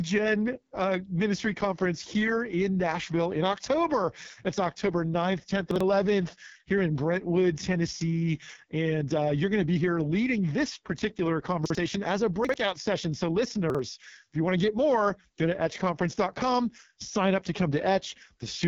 gen uh, ministry conference here in Nashville in October. That's October 9th, 10th, and 11th here in Brentwood, Tennessee. And uh, you're going to be here leading this particular conversation as a breakout session. So listeners, if you want to get more, go to etchconference.com, sign up to come to etch. The sooner